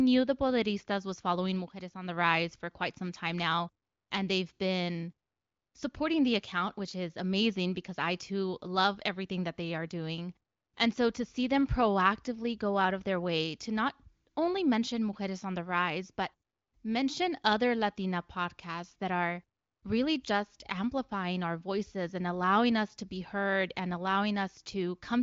knew the Poderistas was following Mujeres on the Rise for quite some time now, and they've been supporting the account, which is amazing because I too love everything that they are doing. And so to see them proactively go out of their way to not only mention Mujeres on the Rise, but mention other Latina podcasts that are really just amplifying our voices and allowing us to be heard and allowing us to come